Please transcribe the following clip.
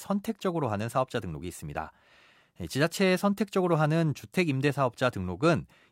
선택적으로 하는 사업자 등록이 있습니다. 예, 지자체에 선택적으로 하는 주택임대사업자 등록은